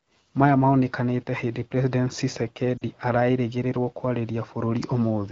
Maya maonĩkañĩte hĩndĩ President Tshisekedi araĩgĩrirwo küarĩrĩabũrũrĩ ũmũthĩ.